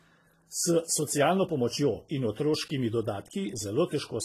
S socialno pomočjo in otroškimi dodatki zelo težko